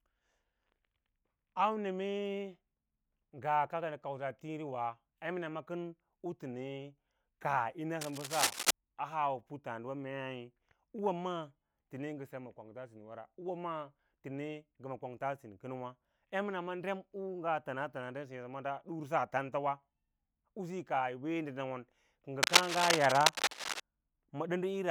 auname ngaa kaka nə kausa tiĩrwa, emna ma kən u kaah yi nasə bəss a puttǎǎdliwa mai ūwa maa təne ngə sem me kwangto a sínwara, ūwâ maa təne ngə ma kwangto abin kənwâ, emnama ɗem u nga təna təna ndən seẽ sə maada usas tautswe usiyo kaah yi wee ndə nawoo, kə ngə kaã ngaa yara ma ɗəndaꞌira